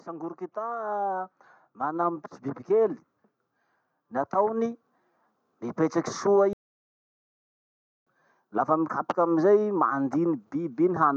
sangorikita manambotsy bibikely, ny ataony, mipetraky soa Lafa mikapoky amizay i mandiny biby iny